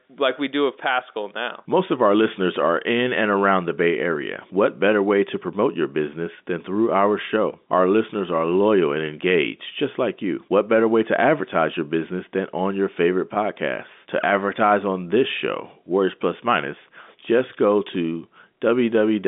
like we do with Pascal now. Most of our listeners are in and around the Bay Area. What better way to promote your business than through our show? Our listeners are loyal and engaged, just like you. What better way to advertise your business than on your favorite podcast? To advertise on this show, Warriors Plus Minus, just go to